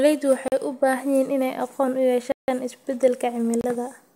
Beeraleydu waxay u baahan yihiin inay aqoon u yeeshaan isbeddelka cimilada.